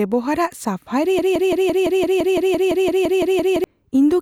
ᱵᱮᱵᱚᱦᱟᱨᱟᱜ ᱥᱟᱯᱷᱟᱭ ᱨᱮᱭᱟᱜ ᱤᱧ ᱫᱚ